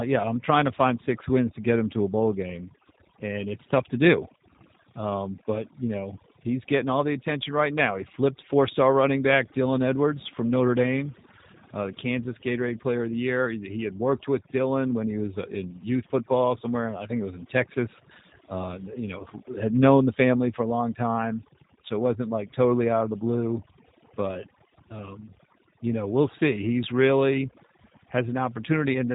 yeah, I'm trying to find six wins to get him to a bowl game, and it's tough to do. Um, but you know, he's getting all the attention right now. He flipped four-star running back Dylan Edwards from Notre Dame, uh, the Kansas Gatorade Player of the Year. He, he, had worked with Dylan when he was uh, in youth football somewhere. I think it was in Texas. Uh, you know, had known the family for a long time, so it wasn't like totally out of the blue. But um, you know, we'll see. He's really has an opportunity. And the